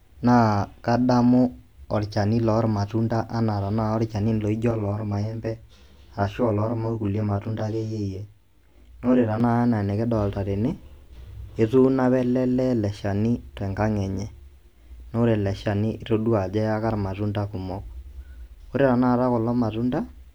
,kadamu olchani loormaembe ashua oloorkulie matunta akeyiyie naa. Ore tenakata ena nikidolita tene etuuno apa ele lee ele shani tenkang enye naa ore ele shani itodua ajo eyaka irmatunta kumok ore tenakata kulo matunta